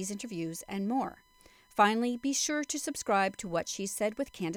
these interviews and more. Finally, be sure to subscribe to What She Said with Candace